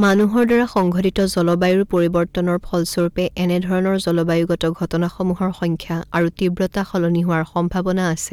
মানুহৰ দ্বাৰা সংঘটিত জলবায়ুৰ পৰিৱৰ্তনৰ ফলস্বৰূপে এনেধৰণৰ জলবায়ুগত ঘটনাসমূহৰ সংখ্যা আৰু তীব্ৰতা সলনি হোৱাৰ সম্ভাৱনা আছে।